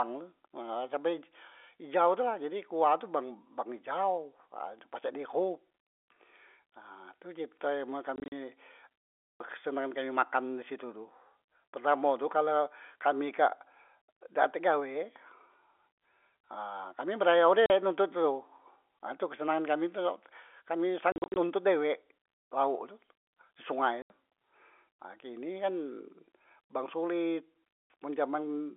tu cab- cabe ijau tula, jadi kuah tu bang bang ijao ha tu pacak di ihop, nah tu crite men kami kesenengan kami makan disitu tu, pertamo tu kalu kami kak dak tek gawe ha kami barayo dey nontot tu ha tu kesenangan kami tu kami sanggop nontot dewek laok tu di sungai tu ha kini kan bang solet, men jaman.